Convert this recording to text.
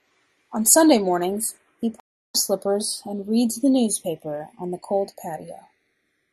On Sunday mornings, he puts his slippers and reads the newspaper on the cold patio.